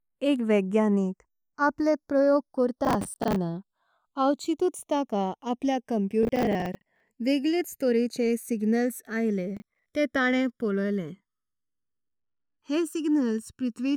एक वैज्ञानिक आपले प्रयोग करता अस्ताना। अचानक तका आपल्या कॉम्प्युटरार वेगळेच तोरेंचे। सिग्नल्स आइलो ते ताणें पोयलें हे सिग्नल्स पृथ्वेचे